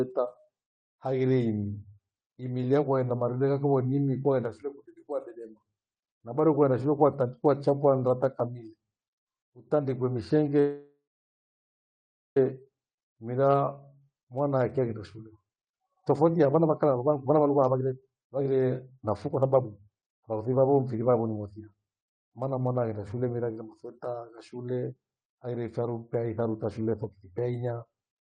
isweta, haghire imi. Imilia kwa ivabaga rudega kabo nini kwaghenda shule kubibikua abedenywa na bado kwaenda shule kwa tatu kwachapwa ndoata kamili, utandikwa mishenge mera mwana akhegenda shule ho. Tofauti ya vana va kala na van- vanaluvaha vaghire, vaghire nafuu kwathababu vaghosi vavo mfiri vavo ni mothia, maana mwana aghenda shule mera aghire masweta gha shule, haghire fyaru pea itharu tha shule, soksi pea inya,